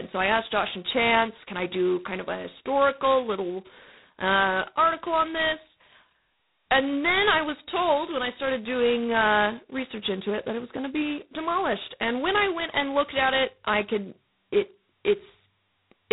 so I asked Josh and Chance, can I do kind of a historical little uh, article on this? And then I was told when I started doing uh, research into it that it was going to be demolished. And when I went and looked at it, I could it it's